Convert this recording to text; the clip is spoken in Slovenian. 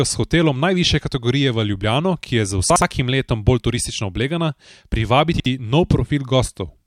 s hotelom najvišje kategorije v Ljubljano, ki je z vsakim letom bolj turistično oblegana, privabiti nov profil gostov.